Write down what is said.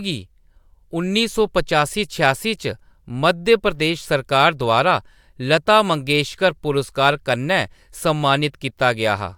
गी उन्नी सौ पचासी छेआसी च मध्य प्रदेश सरकार द्वारा लता मंगेशकर पुरस्कार कन्नै सम्मानत कीता गेआ हा।